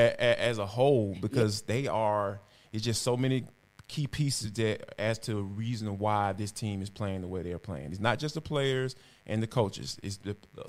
as a whole because yeah. they are. It's just so many key pieces that as to a reason why this team is playing the way they're playing. It's not just the players and the coaches. It's the,